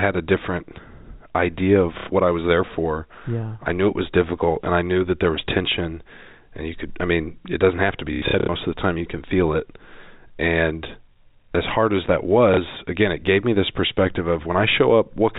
had a different idea of what I was there for. Yeah. I knew it was difficult and I knew that there was tension and you could I mean, it doesn't have to be said most of the time you can feel it. And as hard as that was, again, it gave me this perspective of when I show up, what